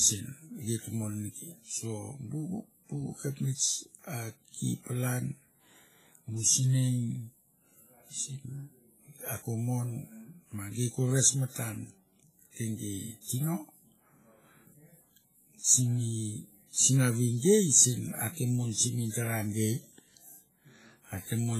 bensin geit mon neken, so bu kapnets a ki palan bu sinang a ko mon ma gei ko res matan ke gei tino simi sinavi gei sen ate mon simi dara gei, ate mon